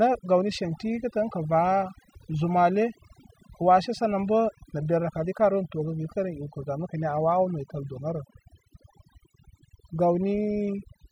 gawnə sheŋti ikə tə ənkə va zumale washe sənən bə nə der ikarew togəgə ika rew ewkə gamnəkə niya a wawə noydəl doŋ a rə gawni